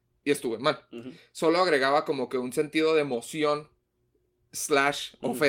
y estuve mal. Solo agregaba como que un sentido de emoción slash